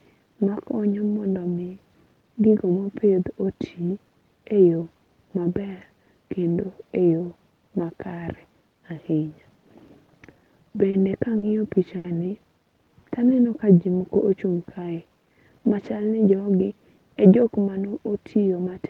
makonyo mondo mi gigo mopidh oti e yo maber kendo e yo makare ahinya. Bende kang'iyo pichani to aneno ka jomoko ochung' kae. Machal ni jogi e jok mane otiyo